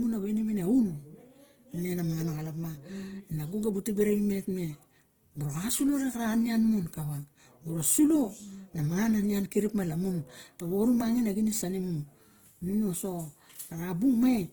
a waine mine aun ne na mangan a xalap ma nago gabuk tibe rawimet me mura xa sulo ana nian mon kawa mura sulo na nian kirip mong ta ba orumangin a xinis savimu nung ne osoxo a rabung mai nu